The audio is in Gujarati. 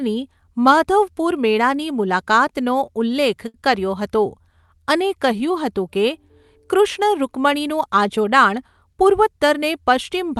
માધવપુર મેળાની મુલાકાતનો ઉલ્લેખ કર્યો હતો અને કહ્યું હતું કે, કૃષ્ણ ઋકમણિનું આ જોડાણ પૂર્વોત્તરને પશ્ચિમ